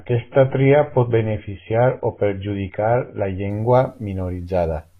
Aquesta tria pot beneficiar o perjudicar la llengua minoritzada.